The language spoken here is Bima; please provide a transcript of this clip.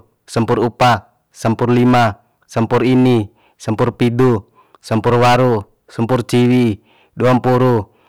sampur upa sampur lima sampur ini sampur pidu sampur waru sampur ciwi dua mpuru